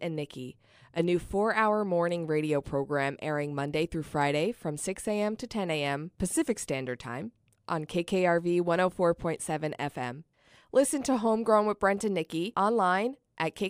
and Nikki, a new four hour morning radio program airing Monday through Friday from 6 a.m. to 10 a.m. Pacific Standard Time on KKRV 104.7 FM. Listen to Homegrown with Brent and Nikki online at